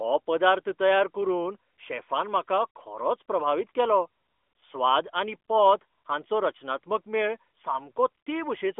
हो पदार्थ तयार करून शेफान म्हाका खरोच प्रभावीत केलो, स्वाद आनी पोत हांचो रचनात्मक मेळ सामको ते भशेचो.